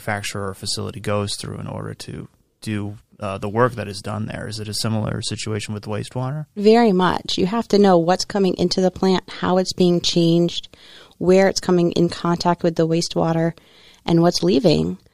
manufacturer or facility goes through in order to do uh, the work that is done there. Is it a similar situation with wastewater? Very much. You have to know what's coming into the plant, how it's being changed, where it's coming in contact with the wastewater, and what's leaving.